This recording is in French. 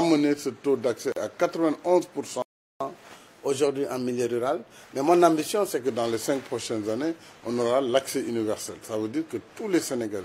ramener ce taux d'accès à 91 aujourd'hui en milieu rural. Mais mon ambition, c'est que dans les cinq prochaines années, on aura l'accès universel. Ça veut dire que tous les Sénégalais,